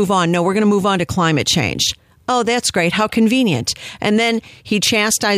on. No, we're going to move on to climate change. Oh, that's great. How convenient. And then he chastised